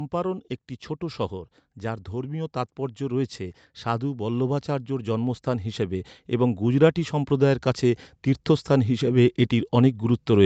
চম্পারণ একটি ছোট শহর, যার ধর্মীয় তাৎপর্য রয়েছে সাধু বল্লভাচার্যের জন্মস্থান হিসাবে, এবং গুজরাটি সম্প্রদায়ের কাছে তীর্থস্থান হিসাবে এটির অনেক গুরুত্ব রয়েছে।